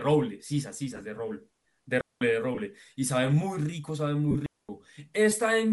roble, sisas, sisas, de roble, de roble, de roble. Y sabe muy rico, sabe muy rico. Esta de